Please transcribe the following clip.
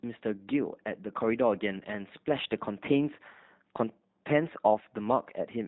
Mister Gill at the corridor again and splashed the contents contents of the mug at him